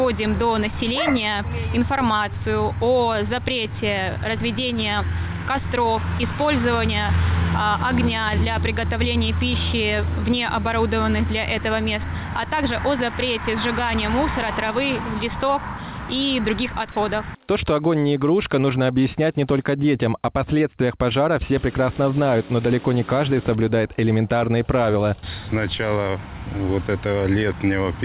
Доводим до населения информацию о запрете разведения костров, использования а, огня для приготовления пищи вне оборудованных для этого мест, а также о запрете сжигания мусора, травы, листок и других отходов. То, что огонь не игрушка, нужно объяснять не только детям. О последствиях пожара все прекрасно знают, но далеко не каждый соблюдает элементарные правила. Сначала вот этого летнего